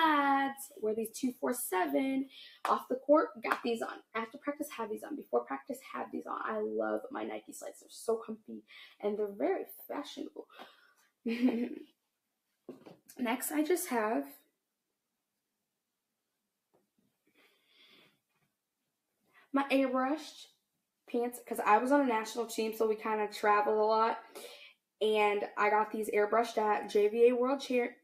slides. Wear these 247 off the court. Got these on. After practice, have these on. Before practice, have these on. I love my Nike slides. They're so comfy and they're very fashionable. Next, I just have my airbrushed pants because I was on a national team, so we kind of traveled a lot. And I got these airbrushed at JVA World Chair.